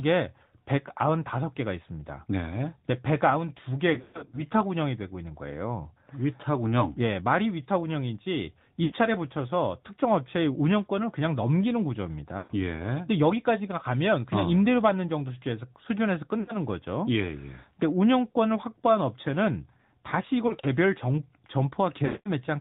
195개가 있습니다. 네. 근데 192개가 위탁 운영이 되고 있는 거예요. 위탁 운영. 예, 말이 위탁 운영인지 입찰에 붙여서 특정 업체의 운영권을 그냥 넘기는 구조입니다. 예. 근데 여기까지가 가면 그냥 어. 임대료 받는 정도 수준에서 수준에서 끝나는 거죠. 예, 예. 근데 운영권을 확보한 업체는 다시 이걸 개별 정, 점포와 계약을